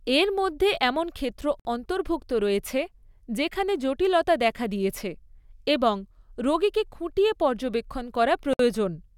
এর মধ্যে এমন ক্ষেত্র অন্তর্ভুক্ত রয়েছে যেখানে জটিলতা দেখা দিয়েছে এবং রোগিকে খুঁটিয়ে পর্যবেক্ষণ করা প্রয়োজন।